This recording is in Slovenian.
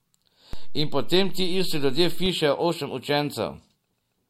In potem ti isti ljudje vpišejo osem učencev.